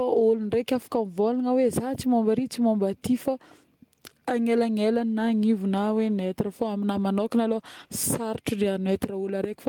ôlo ndraiky afaka mivôlagna hoa za tsy mômba ary tsy mômba aty fô agnelagnelagny na agnivo na hoe neutre fôgna, fa amina manokagna alôha sarotra ny aneutre olo araiky